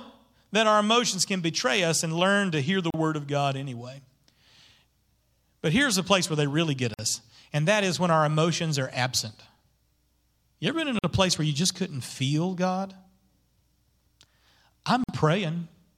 that our emotions can betray us and learn to hear the word of God anyway. But here's the place where they really get us, and that is when our emotions are absent. You ever been in a place where you just couldn't feel God? I'm praying.